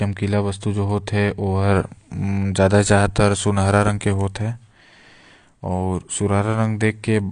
सुनहरा रंग के